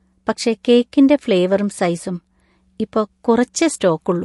പക്ഷേ കേക്കിന്‍റെ ഫ്ലേവറും സൈസും ഇപ്പൊ കുറച്ചേ സ്റ്റോക്കുള്ളൂ.